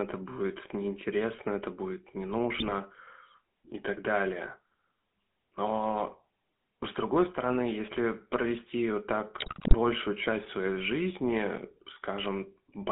это будет неинтересно, это будет не нужно и так далее. Но с другой стороны, если провести вот так большую часть своей жизни, скажем,